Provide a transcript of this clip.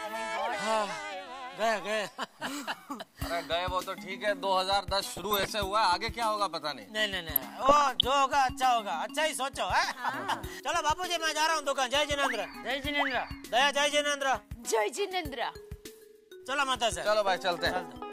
तो हाँ गए गए अरे गए वो तो ठीक है 2010 शुरू ऐसे हुआ आगे क्या होगा पता नहीं नहीं नहीं ओ जो होगा अच्छा होगा अच्छा ही सोचो है चलो बापू जी मैं जा रहा हूँ दुकान जय जिनेन्द्र जय जिनेन्द्र दया जय जिनेन्द्र जय जिनेन्द्र चलो माता से चलो भाई चलते हैं